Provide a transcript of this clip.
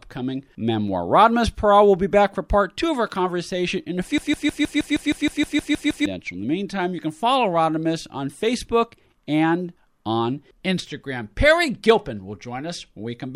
upcoming memoir. Radames Pera will be back for part two of our conversation in a few Confidential. In the meantime, you can follow Radames on Facebook and on Instagram. Peri Gilpin will join us when we come